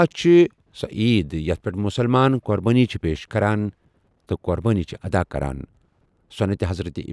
چھِ سۄ عید یتھ پٮ۪ٹھ مسلمان قۄربٲنی چھِ پیش کران یا قۄربٲنی چھِ ادا کران سوٚنتہِ حضرت